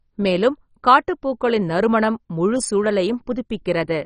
மேலும், காட்டுப்பூக்களின் நறுமணம் முழு சூழலையும் புதுப்பிக்கிறது.